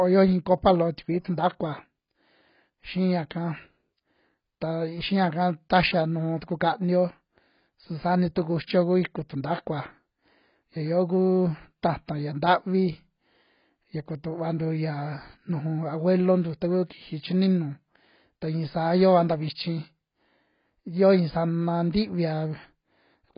ko'oyo iin copa loo tikui tuntakua xii yaka, ta xia'ka ta xa nuu tuku kani'o su saa ni tu kuchio ku iku tuntakua ya yoo kuu ta'ta ya ntavi, ya kutuvantu yaa nuju abuelontu, ta ku kixi chi ninu ta iin saa yoa nta vichi, yoo in sana ntivia